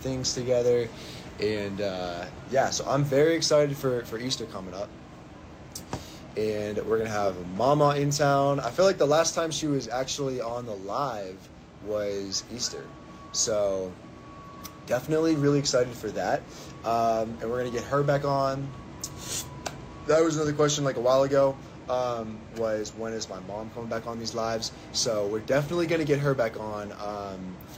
things together. And uh, yeah, so I'm very excited for, for Easter coming up. And we're going to have Mama in town. I feel like the last time she was actually on the live was Easter. So definitely really excited for that. Um, and we're going to get her back on. That was another question like a while ago. Um, was when is my mom coming back on these lives? So we're definitely going to get her back on um, for